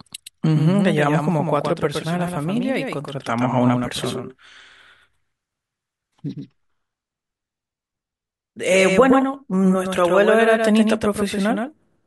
Ujú, Le llevamos como cuatro personas a la familia y contratamos a una persona. Eh, bueno, nuestro abuelo era tenista profesional.